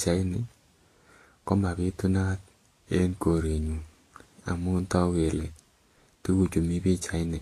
pichaini komapitunat eng korenyun, amun toku kele tukuchu mi pichaini